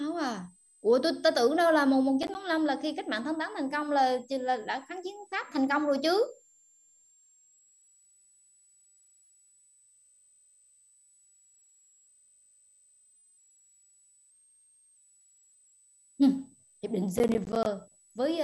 à Ủa tôi ta tưởng đâu là mùng 1945 là khi cách mạng tháng 8 thành công là là đã kháng chiến Pháp thành công rồi chứ Ừ. Hiệp định Geneva với